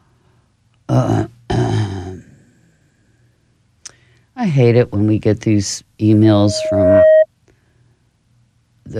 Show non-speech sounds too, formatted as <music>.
Uh, <clears throat> I hate it when we get these emails from the